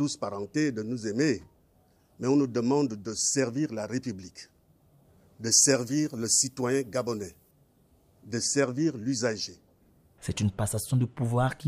tous parentés, de nous aimer, mais on nous demande de servir la République, de servir le citoyen gabonais, de servir l'usager, c'est une passation de pouvoir qui